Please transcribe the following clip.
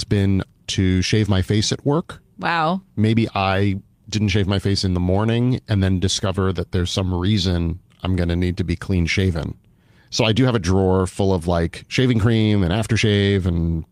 been to shave my face at work. Wow. Maybe I didn't shave my face in the morning and then discover that there's some reason I'm going to need to be clean shaven so I do have a drawer full of like shaving cream and aftershave and